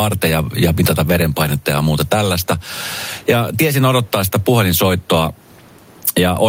varten ja, ja mitata verenpainetta ja muuta tällaista. Ja tiesin odottaa sitä puhelinsoittoa ja